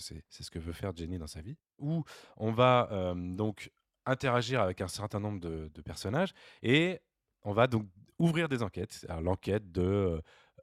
c'est ce que veut faire Jenny dans sa vie. Où on va donc interagir avec un certain nombre de, personnages et on va donc ouvrir des enquêtes. Alors l'enquête de.